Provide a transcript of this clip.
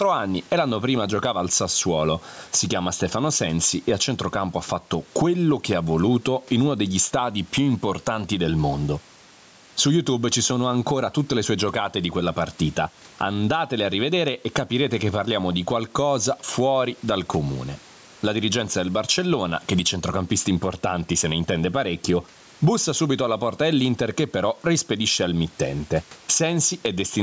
anni e l'anno prima giocava al Sassuolo. Si chiama Stefano Sensi e a centrocampo ha fatto quello che ha voluto in uno degli stadi più importanti del mondo. Su YouTube ci sono ancora tutte le sue giocate di quella partita Andatele a rivedere e capirete che parliamo di qualcosa fuori dal comune. La dirigenza del Barcellona, che di centrocampisti importanti se ne intende parecchio, bussa subito alla porta dell'Inter che però rispedisce al mittente. Sensi è destinato